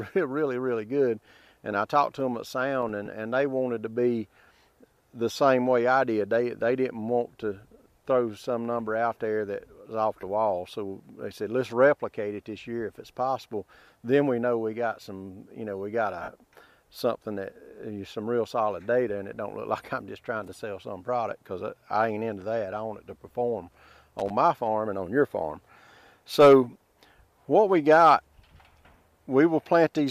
really, really good. And I talked to them at Sound and, and they wanted to be the same way I did. They they didn't want to throw some number out there that was off the wall. So they said, let's replicate it this year if it's possible. Then we know we got some, you know, we got a something that uh, some real solid data and it don't look like I'm just trying to sell some product because I ain't into that. I want it to perform on my farm and on your farm. So what we got we will plant these